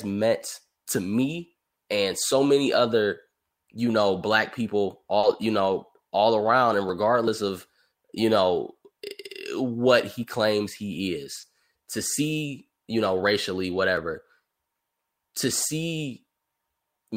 meant to me and so many other you know black people all you know all around and regardless of you know what he claims he is to see you know racially whatever to see